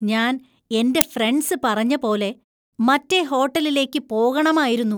ഞാൻ എന്‍റെ ഫ്രണ്ട്സ് പറഞ്ഞ പോലെ മറ്റേ ഹോട്ടലിലേക്ക് പോകണമായിരുന്നു.